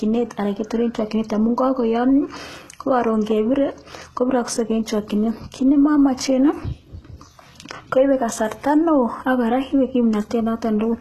chokchinet anan ketorei tinget amun kakoyomio ko karon kepirei ko piroksei eng chokchinet. Kiit nemomochen koipe kasarta neo ako kora koipe kimnotet noto tugul